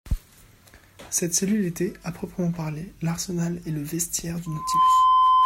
Cette cellule était, à proprement parler, l’arsenal et le vestiaire du Nautilus.